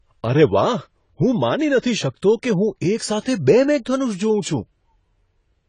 અરે વાહ, હું માની નથી શકતો કે હું એક સાથે બે મેઘધનુષ જોઉં છું.